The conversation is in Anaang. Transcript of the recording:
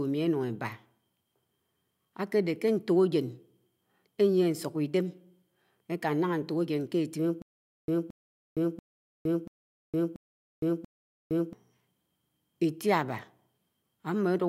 ami enun eba, akede ke ñto̱kejeṉ ekan nah ñtokejen ké Ētim ẽkpo̱ ìtiãba, ãmmo̱ ãduk